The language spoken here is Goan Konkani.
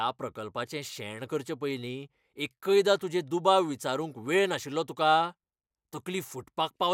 प्रकल्पाचें शेण करचे पयलीं एक्कयदां तुजे दुबाव विचारूंक वेळ नाशिल्लो तुका? तकली फुटपाक पावल्या